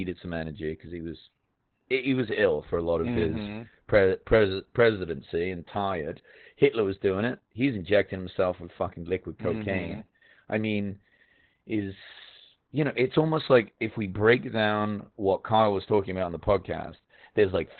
needed some energy because he was he was ill for a lot of mm-hmm. his pre- pres- presidency and tired. Hitler was doing it. He's injecting himself with fucking liquid mm-hmm. cocaine. Mm-hmm. I mean, is you know, it's almost like if we break down what Kyle was talking about in the podcast, there's like